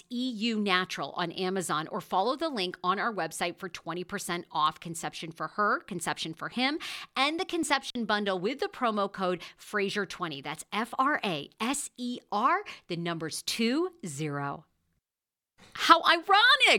EU Natural on Amazon, or follow the link on our website for 20% off Conception for Her, Conception for Him, and the Conception Bundle with the promo code Fraser20. That's F R A S E R, the numbers two zero. How ironic!